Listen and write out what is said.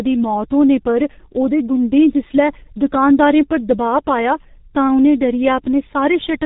दी मौत होने पर ओह्दे गुंडें जिसलै दुकानदारें पर दबाऽ पाया तां उ'नें डरियै अपने सारे शटर